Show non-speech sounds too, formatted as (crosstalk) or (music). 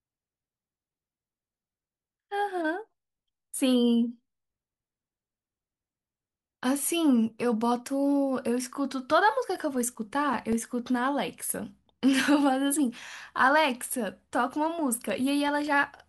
Aham. Sim. Assim, eu boto. Eu escuto toda a música que eu vou escutar, eu escuto na Alexa. (laughs) Então eu faço assim, Alexa, toca uma música. E aí ela já